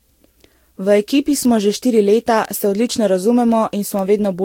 V ekipi smo skupaj že štiri leta, se odlično razumemo in smo vedno